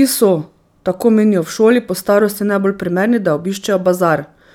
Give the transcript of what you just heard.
so, tako menijo v šoli, po starosti najbolj primerni, da obiščejo bazar.